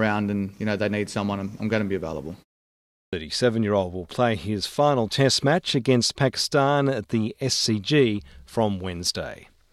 around and you know they need someone, I'm, I'm going to be available. 37 year old will play his final test match against Pakistan at the SCG from Wednesday.